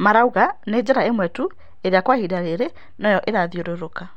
Marauga nĩ njĩra imwe tu ĩrĩa Kwa ihinda rĩrĩ nĩyo ĩrathiũrũrũka